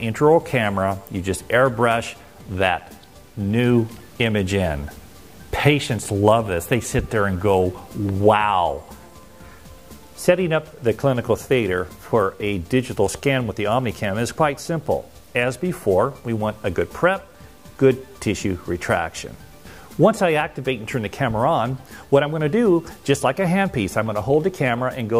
intraoral camera, you just airbrush that new image in. Patients love this. They sit there and go, wow. Setting up the clinical theater for a digital scan with the Omnicam is quite simple. As before, we want a good prep, good tissue retraction. Once I activate and turn the camera on, what I'm gonna do, just like a handpiece, I'm gonna hold the camera and